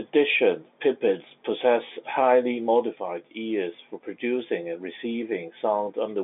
addition, pipids possess highly modified ears for producing and receiving sound